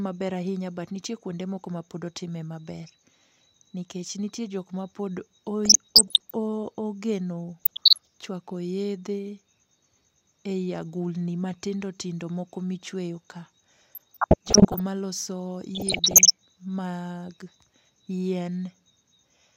maber ahinya but nitie kwonde moko mapod otime maber, nikech nitie jok mapod ogeno chwako yedhe ei agulni matindo tindo moko michweyoka. Jogo maloso yedhe mag yien,